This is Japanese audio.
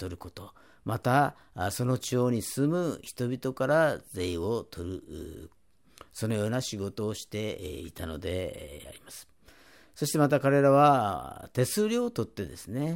取ること、またその地方に住む人々から税を取る、そのような仕事をしていたのであります。そしてまた彼らは手数料を取ってですね、